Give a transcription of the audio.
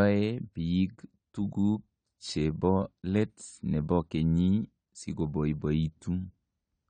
Yoe biik tuku che bo letne bo kenyii si koboiboitu,